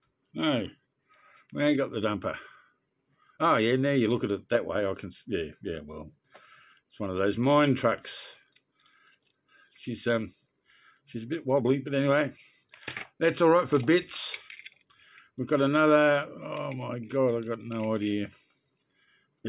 No, we ain't got the dumper. Oh, yeah, now you look at it that way, I can, yeah, yeah, well, it's one of those mine trucks. She's, um, she's a bit wobbly, but anyway, that's all right for bits. We've got another, oh my God, I've got no idea.